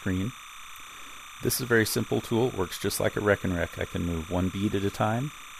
screen. This is a very simple tool. It works just like a Rekenrek. I can move one bead at a time,